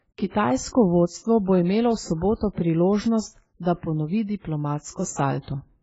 Kitajsko vodstvo bo imelo v soboto priložnost, da ponovi diplomatsko salto.